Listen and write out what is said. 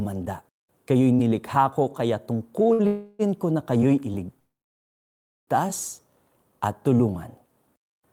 tumanda. Kayo'y nilikha ko kaya tungkulin ko na kayo'y iligtas at tulungan.